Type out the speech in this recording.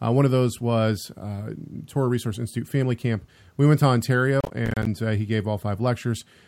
Uh, one of those was uh, Torah Resource Institute Family Camp. We went to Ontario and uh, he gave all five lectures.